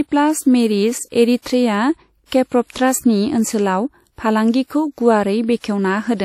Periplus मेरिस एरिथ्रेईआ केप्रबट्रासनि ओनसोलाव फालांगिखौ गुवारै बेखेवना होदों।